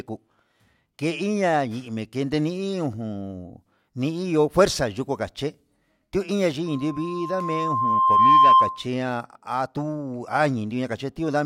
vekuu ke inña yime kenden dii ujun ni ihó fuerza yuku kaché kuiña yii ndivi ndame jun comida ate'a atuu ndame